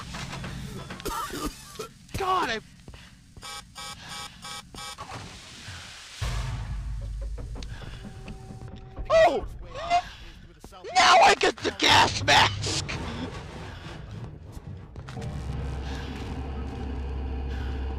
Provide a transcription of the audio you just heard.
God, I... Oh! Now I get the gas mask!